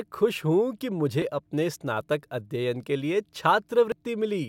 खुश हूँ कि मुझे अपने स्नातक अध्ययन के लिए छात्रवृत्ति मिली।